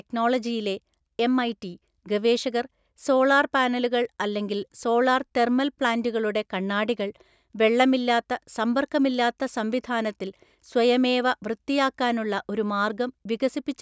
ടെക്‌നോളജിയിലെ (MIT) ഗവേഷകർ solar പാനലുകൾ അല്ലെങ്കിൽ സോളാർ തെർമൽ പ്ലാന്റുകളുടെ കണ്ണാടികൾ, വെള്ളമില്ലാത്ത, സമ്പർക്കമില്ലാത്ത സംവിധാനത്തിൽ സ്വയമേവ വൃത്തിയാക്കാനുള്ള ഒരു മാർഗം വികസിപ്പിച്ചെടുത്തിട്ടുണ്ട്.